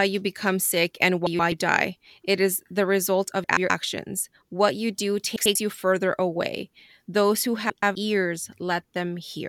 you become sick and why you die. It is the result of your actions. What you do takes you further away. Those who have ears, let them hear.